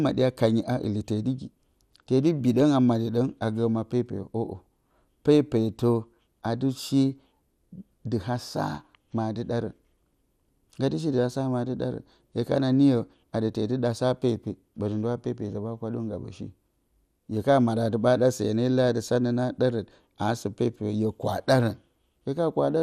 maɗi a uli tee dɨ gee tee bi dǝng a maɗǝ dǝng a gǝ ma pepeyǝ pepetǝ adɨ shi dɨ ha saa ma dɨ ɗarǝn nga dɨ shi dɨ ha mye dɨ ɗarǝn hye kana niyǝ atɨ tee ɗa sa pepe ya peptǝ ɓa kwadǝ nga ɓǝ shi. hye ka maɗa ɓa ɗa se hye leyi atɨ sanǝ aasǝ pepeyǝ hye kwa ɗarǝn, hye kwa